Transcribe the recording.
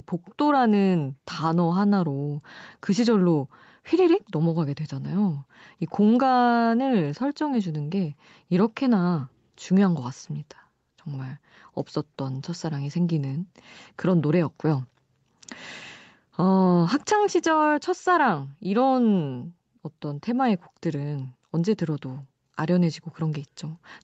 복도라는 단어 하나로 그 시절로 휘리릭 넘어가게 되잖아요. 이 공간을 설정해 주는 게 이렇게나 중요한 것 같습니다. 정말 없었던 첫사랑이 생기는 그런 노래였고요. 어, 학창 시절 첫사랑 이런 어떤 테마의 곡들은 언제 들어도 아련해지고 그런 게 있죠.